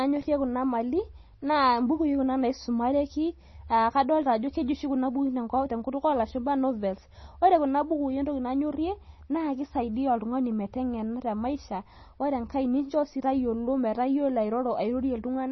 nanyorie kuna mali, imbukui kuna naisumareki.aa kadolta jo keji oshi kuna bukui te nkutuk oolashumpa novels ore kuna bukui entoki nayorie, naa kisaidia oltung'ani meteng'ena te maisha ,ore enkae nikincho sii tayiolo, metaa iyiolo airorie iltung'anak,